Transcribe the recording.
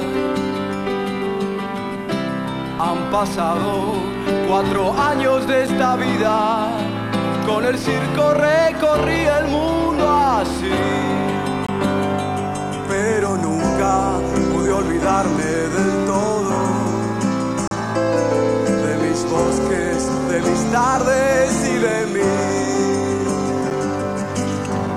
Han pasado cuatro años de esta vida, con el circo recorrí el mundo así, pero nunca pude olvidarme Tarde y de mí